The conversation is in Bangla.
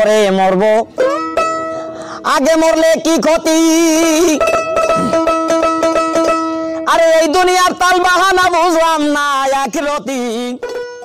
পরে মরব আগে মরলে কি ক্ষতি আরে এই দুনিয়ার তাল বাহানা বুঝলাম না এক রতি